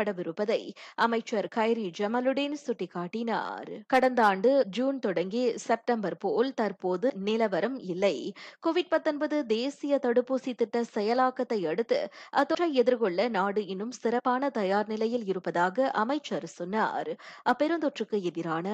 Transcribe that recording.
போடப்படவிருப்பதை அமைச்சர் கைரி ஜமலுடன் சுட்டிக்காட்டினார் கடந்த ஆண்டு ஜூன் தொடங்கி செப்டம்பர் போல் தற்போது நிலவரம் இல்லை கோவிட் தேசிய தடுப்பூசி திட்ட செயலாக்கத்தை அடுத்து அத்தொற்றை எதிர்கொள்ள நாடு இன்னும் சிறப்பான தயார் நிலையில் இருப்பதாக அமைச்சர் சொன்னார் அப்பெருந்தொற்றுக்கு எதிரான